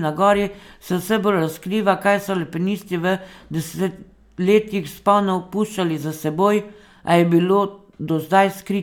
na gori, se vse bolj razkriva, kaj so alpinisti v desetletjih vzponov puščali za seboj, a je bilo do zdaj skrito